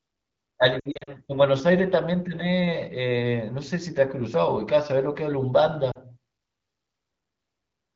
Al- Y en, en Buenos Aires también tenés, eh, no sé si te has cruzado, ubicás, ¿sabés lo que es Lumbanda?